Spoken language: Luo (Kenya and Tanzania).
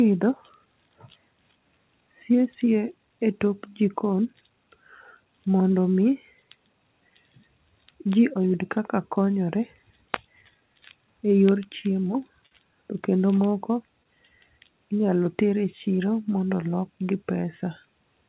mipidho siye siye e tok jikon mondo mi ji oyud kaka konyore e yor chiemo, to kendo moko inyalo ter e chiro mondo olk gi pesa.